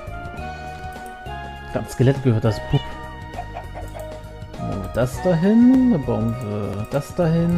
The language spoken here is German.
Ganz glaube, Skelett gehört das Pup. das dahin, dann bauen wir das dahin,